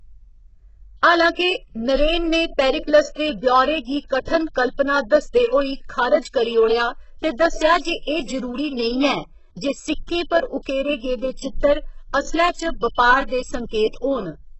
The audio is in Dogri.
हालांके, नरेन ने पेरिप्लस दे ब्यौरे गी कठन कल्पना दसदे होई खारज करी ओड़ेआ ते दस्सेआ जे एह्‌‌ जरूरी नेईं ऐ जे सिक्कें पर उकेरे गेदे चित्तर असलै च बपार दे संकेत होन।